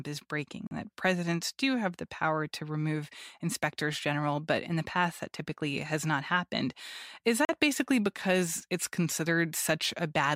is breaking, that presidents do have the power to remove inspectors general, but in the past that typically has not happened, is that basically because it's considered such a bad